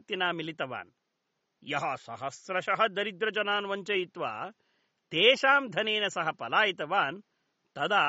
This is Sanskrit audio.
मिलितवान्, यः सहस्रशः दरिद्रजनान् वञ्चयित्वा तेषां धनेन सह पलायितवान्, तदा